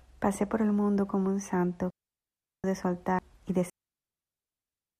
pasé por el mundo como un santo de su altar y